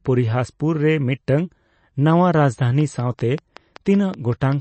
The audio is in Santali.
ᱯᱚᱨᱤᱦᱟᱥᱯᱩᱨ ᱨᱮ ᱢᱤᱫᱴᱟᱝ ᱱᱟᱣᱟ ᱨᱟᱡᱫᱷᱟᱱᱤ ᱥᱟᱸᱣᱛᱮ ᱛᱤᱱᱟᱹᱜ ᱜᱚᱴᱟᱝ